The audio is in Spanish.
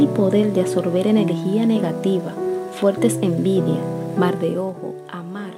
el poder de absorber energía negativa, fuertes envidias, mar de ojo, amarre